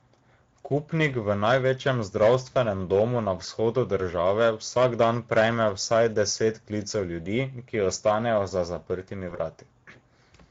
Kupnik v največjem zdravstvenem domu na vzhodu države vsak dan prejme vsaj deset klicev ljudi, ki ostanejo za zaprtimi vrati.